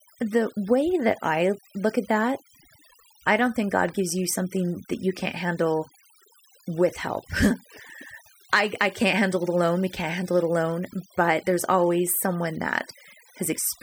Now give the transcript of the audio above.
the way that i look at that i don't think god gives you something that you can't handle with help I, I can't handle it alone. We can't handle it alone. But there's always someone that has experienced